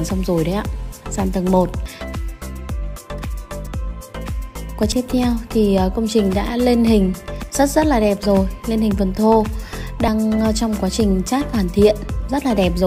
xong rồi đấy ạ sàn tầng 1 quá tiếp theo thì à, công trình đã lên hình rất rất là đẹp rồi lên hình phần thô đang ờ, trong quá trình chat hoàn thiện rất là đẹp